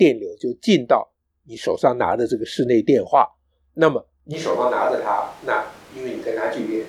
电流就进到。你手上拿的这个室内电话，那么你手上拿着它，那因为你跟它距离很